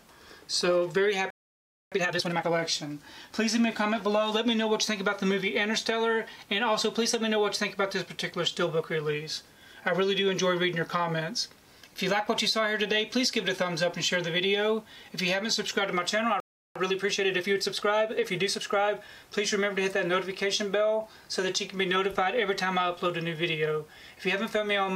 So very happy to have this one in my collection. Please leave me a comment below. Let me know what you think about the movie Interstellar. And also please let me know what you think about this particular steelbook release. I really do enjoy reading your comments. If you like what you saw here today, please give it a thumbs up and share the video. If you haven't subscribed to my channel, I'd really appreciate it if you would subscribe. If you do subscribe, please remember to hit that notification bell so that you can be notified every time I upload a new video. If you haven't found me on